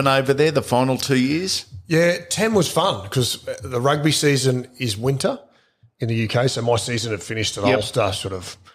over there, the final two years? Yeah, 10 was fun because the rugby season is winter in the UK. So my season had finished at yep. Ulster sort of